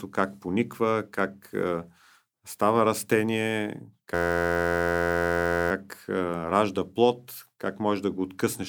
как пониква, как става растение, как ражда плод, как можеш да го откъснеш